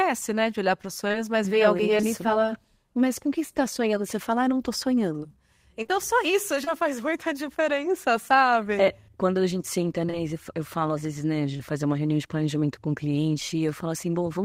esquece, né, de olhar para os sonhos, mas vem alguém ali e fala: mas com o que você está sonhando? Você fala, ah, não estou sonhando. Então só isso já faz muita diferença, sabe? É, quando a gente senta, né, eu falo às vezes, né, de fazer uma reunião de planejamento com o cliente, eu falo assim, bom, vamos